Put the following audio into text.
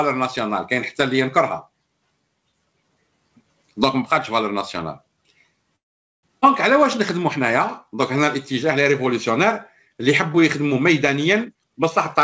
فالور ناسيونال كاين حتى اللي ينكرها دونك ما بقاتش فالور ناسيونال دونك على واش نخدموا حنايا دونك هنا الاتجاه لي ريفوليسيونير اللي يحبوا يخدموا ميدانيا بصح